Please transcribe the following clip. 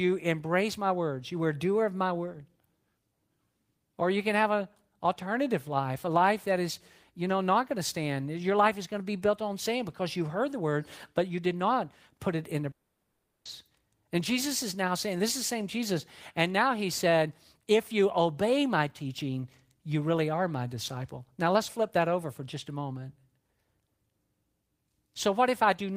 you embrace my words you were a doer of my word or you can have an alternative life a life that is you know, not going to stand. Your life is going to be built on sand because you heard the word, but you did not put it into And Jesus is now saying, this is the same Jesus. And now he said, if you obey my teaching, you really are my disciple. Now let's flip that over for just a moment. So, what if I do